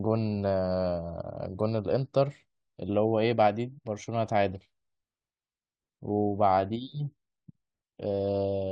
الجون آه، جون الانتر اللي هو ايه بعديه برشلونة اتعادل وبعديه اه,